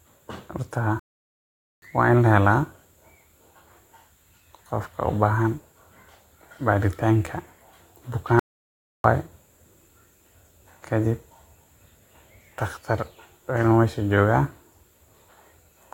horta waa in la helaa qofka ubahan baritanka, bukaan waye, kadib daqtar inuu meesha jooga,